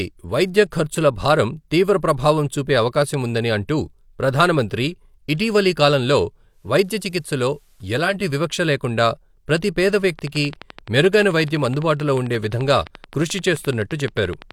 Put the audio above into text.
వైద్యఖర్చుల భారం తీవ్రప్రభావం చూపే అవకాశం ఉందని అంటూప్రధానమంత్రి, ఇటీవలి కాలంలో వైద్యచికిత్సలో ఎలాంటి వివక్ష లేకుండా ప్రతి పేద వ్యక్తికి మెరుగైన వైద్యం అందుబాటులో ఉండే విధంగా కృషి చేస్తున్నట్టు చెప్పారు.